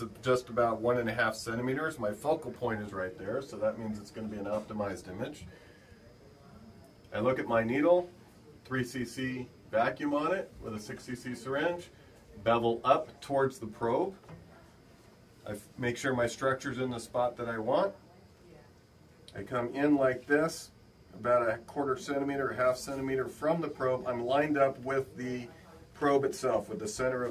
just about one and a half centimeters. My focal point is right there, so that means it's going to be an optimized image. I look at my needle, 3 cc vacuum on it with a 6cc syringe, bevel up towards the probe. I make sure my structure's in the spot that I want. I come in like this, about a quarter centimeter, half centimeter from the probe. I'm lined up with the probe itself, with the center of